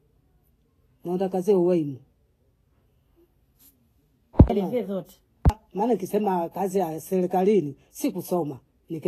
nenda kazie uwenu vyovyote maana ukisema kazi ya serikalini si kusoma,